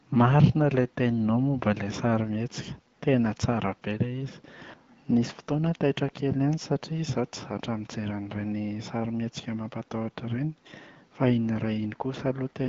Marina ilay teninao momba ilay sarimihetsika, tena tsara be ilay izy. Nisy fotoana aho taitra kely ihany satria izaho tsy zatra mijery an’ireny sarimihetsika mampatahotra ireny fa iny iray iny kosa aloha tena